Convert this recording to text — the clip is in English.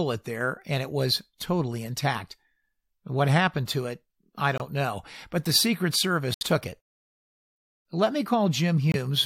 bullet there and it was totally intact. What happened to it, I don't know, but the Secret Service took it. Let me call Jim Humes